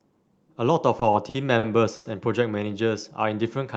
a lot of our team members and project managers are in different